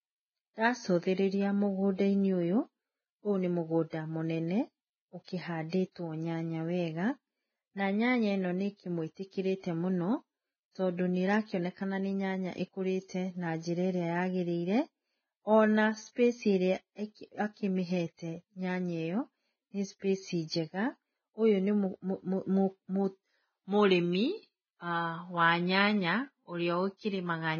Ndacũthĩrĩria mũgũnda -inĩ ũyũ nĩ mũgũnda mũnene ũkĩhandĩtwo nyanya wega na nyanya ĩno nĩkĩmwĩtĩkĩrete nĩ mũno tondũ nĩrakĩonekana nĩ nyanya ĩkũrĩte na njĩra ĩrĩa yagĩrĩire, ona space ĩrĩa akĩmĩhete nyanya ĩyo nĩ space njega, ũyũ nĩ mũrĩmi wa nyanya ũrĩa ũkĩrĩmaga